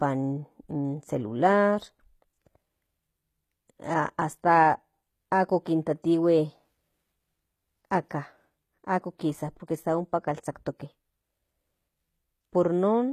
ipan celular hasta ako kintatihue aka ako kisa por que san ompa kasaltoke por non